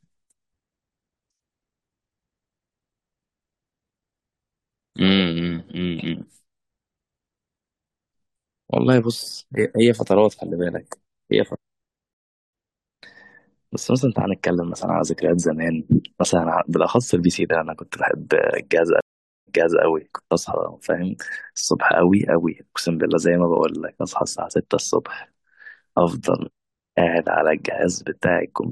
امم امم أمم. والله بص هي هي فترات خلي بالك هي بس مثلا تعالى نتكلم مثلا على ذكريات زمان مثلا ع- بالاخص البي سي ده انا كنت بحب الجهاز قوي كنت اصحى فاهم الصبح قوي قوي اقسم بالله زي ما بقول لك اصحى الساعه 6 الصبح افضل قاعد على الجهاز بتاع